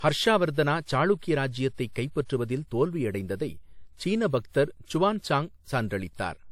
ஹர்ஷா வர்தனா சாளுக்கிய ராஜ்ஜியத்தைக் கைப்பற்றுவதில் தோல்வியடைந்ததை சீன பக்தர் சுவான்சாங் சான்றளித்தார்.